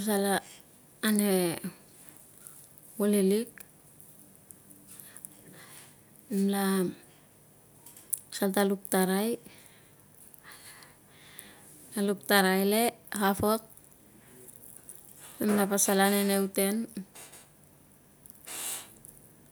pasal ane kulilik nem la pasal ta luk tarai luk tarai le papok nem la pasal ane nei uten